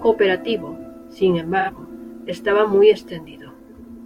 cooperativo, sin embargo, estaba muy extendido.